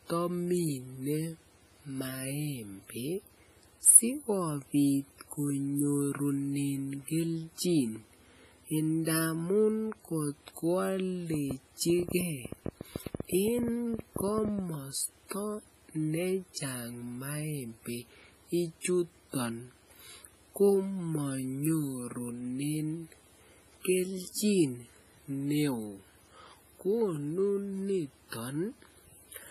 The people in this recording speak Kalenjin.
nemotomine maembe sikobit konyorunen kelchin ndamun kot kwaldechike en komosto nechang maembe ichuton ko monyorunen kelchin neo, konu niton